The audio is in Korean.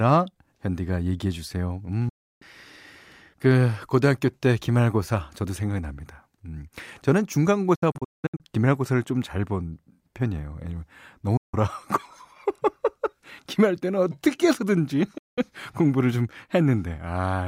현디가 얘기해 주세요. 음. 그, 고등학교 때 기말고사, 저도 생각납니다. 이 음. 저는 중간고사보다는 기말고사를 좀 잘 본 편이에요. 왜냐면 너무 놀아고 김할 때는 어떻게 해서든지 공부를 좀 했는데, 아,